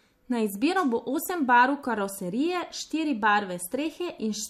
Na izbiro bo osem barv karoserije, štiri barve strehe in